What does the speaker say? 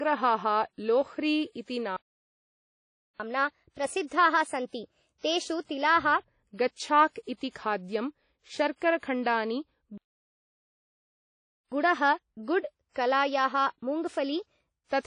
सङ्ग्रहाः लोह्री इति नाम्ना प्रसिद्धाः सन्ति, तेषु तिलाः, गच्छाक् इति खाद्यं, शर्करखण्डानि, गुडः गुड़ , कलायाः मूंगफली